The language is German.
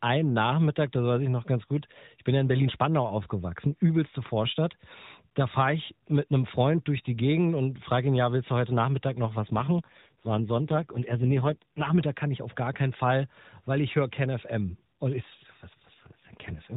einen Nachmittag, das weiß ich noch ganz gut. Ich bin ja in Berlin-Spandau aufgewachsen, übelste Vorstadt. Da fahre ich mit einem Freund durch die Gegend und frage ihn, ja, willst du heute Nachmittag noch was machen? Es war ein Sonntag. Und er so, nee, heute Nachmittag kann ich auf gar keinen Fall, weil ich höre KenFM. Und ich, was, was ist denn KenFM?